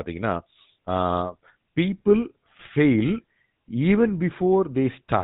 பார்த்தீங்கன்னா people fail even before they start